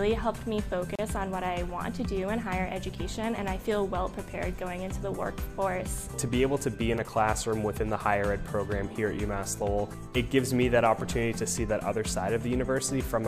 helped me focus on what I want to do in higher education and I feel well prepared going into the workforce. To be able to be in a classroom within the higher ed program here at UMass Lowell, it gives me that opportunity to see that other side of the university from a